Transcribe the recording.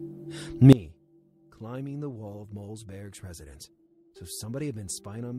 Me, climbing the wall of Molesberg's residence. So somebody had been spying on